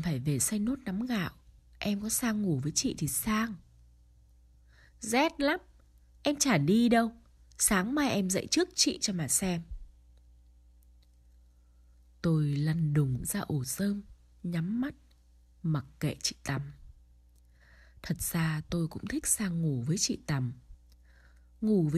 phải về xay nốt nắm gạo. Em có sang ngủ với chị thì sang. Rét lắm, em chả đi đâu. Sáng mai em dậy trước chị cho mà xem. Tôi lăn đùng ra ổ sơm, nhắm mắt mặc kệ chị Tầm. Thật ra tôi cũng thích sang ngủ với chị Tầm. Ngủ với